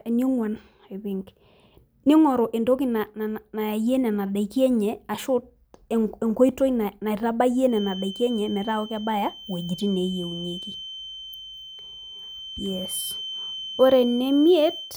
, nigoru entoki nayayie nena nakidakin enye meeta keeta